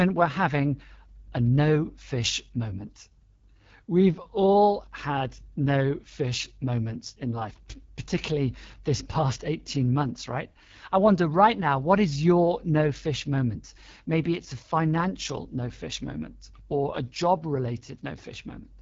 were having a no fish moment. We've all had no fish moments in life, particularly this past 18 months, right? I wonder right now, what is your no fish moment? Maybe it's a financial no fish moment or a job related no fish moment.